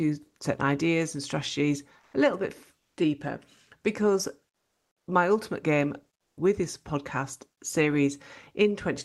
certain ideas and strategies a little bit f- deeper because my ultimate game with this podcast series in